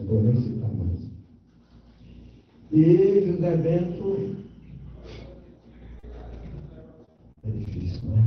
vou nem citar mais. E o debento. É difícil, né?